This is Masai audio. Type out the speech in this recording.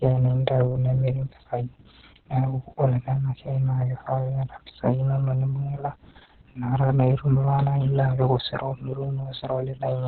esiai ninteru nemetii impisai. Neeku ore naa ena siai naa kifaa piyata impisai inono nibungita nakata naa itum iltunganak lipik osero nitum naa osero nilo